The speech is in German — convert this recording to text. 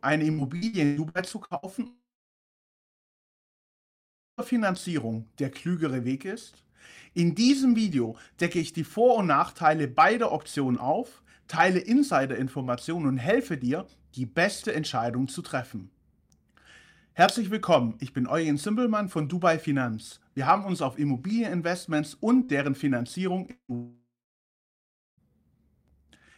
eine Immobilie in Dubai zu kaufen Finanzierung der klügere Weg ist? In diesem Video decke ich die Vor- und Nachteile beider Optionen auf, teile Insider-Informationen und helfe dir, die beste Entscheidung zu treffen. Herzlich willkommen, ich bin Eugen Simpelmann von Dubai Finanz. Wir haben uns auf Immobilieninvestments und deren Finanzierung in Dubai